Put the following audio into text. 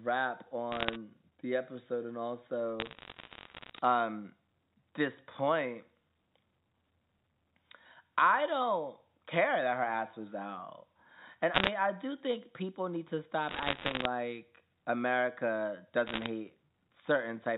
wrap on the episode and also um, this point, I don't care that her ass was out. And I mean, I do think people need to stop acting like America doesn't hate certain types